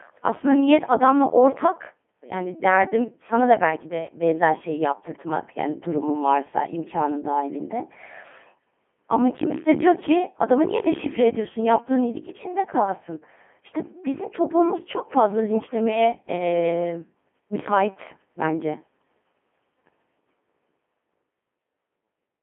Aslında niyet adamla ortak yani derdim sana da belki de benzer şeyi yaptırtmak. Yani durumun varsa imkanın dahilinde. Ama kimisi de diyor ki adamı niye deşifre ediyorsun? Yaptığın iyilik içinde kalsın. İşte bizim toplumumuz çok fazla linçlemeye eee, müsait bence.